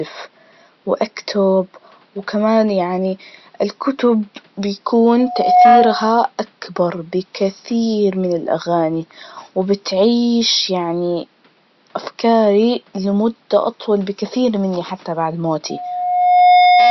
وأكتب, وكمان يعني الكتب بتكون تأثيرها أكبر بكثير من الأغاني, وبتعيش يعني أفكاري لمدة أطول بكثير مني حتى بعد موتي,